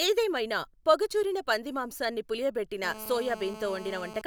ఏదేమైనా, పొగచూరిన పంది మాంసాన్ని పులియబెట్టిన సోయాబీన్తో వండిన వంటకం